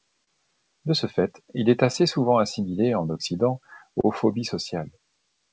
De ce fait, il est assez souvent assimilé en occident aux phobies sociales.